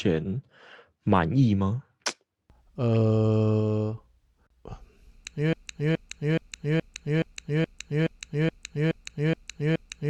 前满意吗？呃，因为